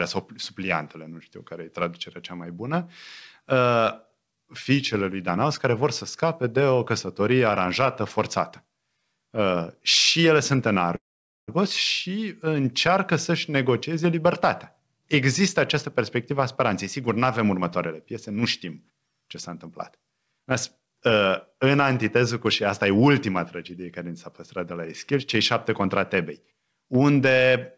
sau supliantele, nu știu care e traducerea cea mai bună, uh, fiicele lui Danaus care vor să scape de o căsătorie aranjată, forțată. Uh, și ele sunt în Argos și încearcă să-și negocieze libertatea. Există această perspectivă a speranței. Sigur, nu avem următoarele piese, nu știm ce s-a întâmplat. Uh, în antiteză cu, și asta e ultima tragedie care ni s-a păstrat de la Eschil, cei șapte contra Tebei unde